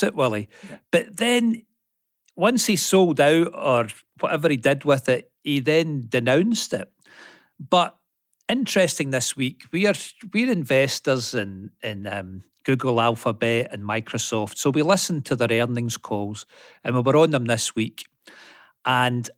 it, Willie. Yeah. But then once he sold out or whatever he did with it, he then denounced it. But interesting this week, we are we're investors in in um, Google Alphabet, and Microsoft. So we listened to their earnings calls and we were on them this week. And